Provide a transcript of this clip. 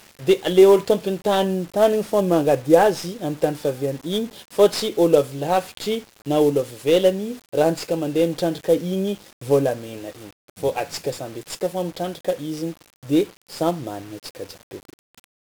de le ôlo tômpon'ny tany tany igny fao mangady azy am'tany fihaviany igny fô tsy ôlo avy lavitry na ôlo avy ivelany raha antsika mandeha mitrandraka igny vôlamena igny fô antsika samby antsika fao mitrandraka izy iny de samy manana antsika jiaby avy eo.